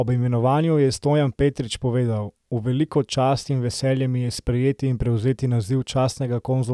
Ob imenovanju je Stojan Petrič povedal: 'V veliko čast in veselje mi je sprejeti in prevzeti naziv častnega konzula